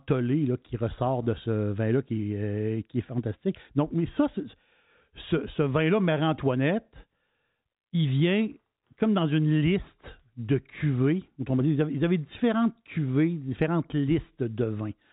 mentholé qui ressort de ce vin-là qui, est euh, fantastique. Donc, mais ça, ce, ce vin-là, mère Antoinette, il vient comme dans une liste de cuvées. on dit, ils avaient, ils avaient, différentes cuvées, différentes listes de vins.